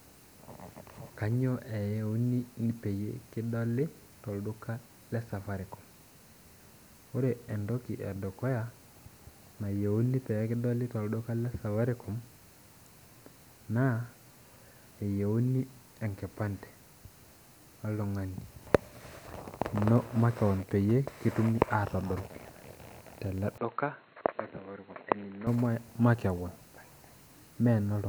Kanyio eyieuni peyie kidoli tolduka lesafaricom yiolo entoki edukuya nayieuni pekidoli tolduka le Safaricom na eyieuni enkipande oltungani enino makeon pekitumoki atadol teleduka, enino makeon me